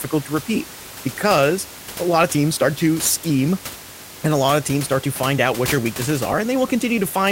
difficult to repeat because a lot of teams start to scheme and a lot of teams start to find out what your weaknesses are. And they will continue to find